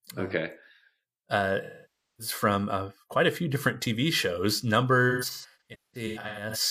okay uh, from uh, quite a few different tv shows numbers ncis